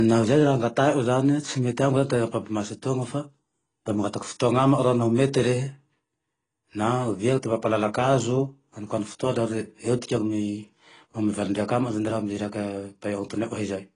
Naho zay raha angataio zane e tsy mety amako ty ampahabemaso etoa fa mba mangatake fotoa amao raho naho mete rehe na ovia ty mampalalake azo, anokano fotoany aho eo tikany amivali-driaky ane raho mirehake raha paia anontonia ao zay